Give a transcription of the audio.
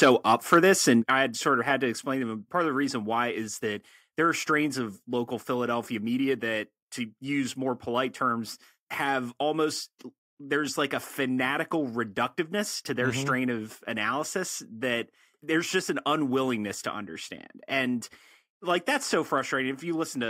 so up for this, and I had sort of had to explain to them. Part of the reason why is that there are strains of local Philadelphia media that, to use more polite terms, have almost there's like a fanatical reductiveness to their mm-hmm. strain of analysis that there's just an unwillingness to understand and. Like that's so frustrating. If you listen